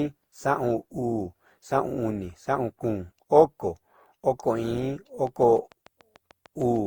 xaon uu, xaon oni, xaon kom, oko, oko iin, oko uu,